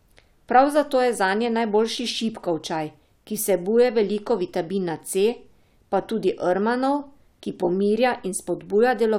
Prav zato je zanje najboljši šipkov čaj, ki vsebuje veliko vitamina C, pa tudi rmanov, ki pomirja in spodbuja